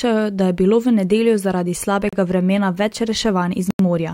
da je bilo v nedeljo zaradi slabega vremena več reševanj iz morja.